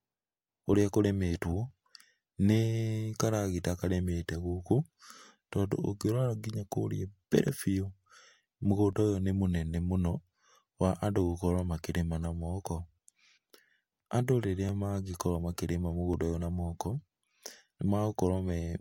ũrĩa kũrĩmĩtwo nĩ karagĩta karĩmĩte gũkũ tondũ ũngĩrora ngĩnya kũrĩa mbere bĩũ mũgũnda ũyũ nĩ mũnene mũno wa andũ gũkorwo makĩrĩma na moko. Andũ rĩrĩa magĩkorwo makĩrĩma mũgũnda ũyũ na moko nĩ magũkorwo makĩoya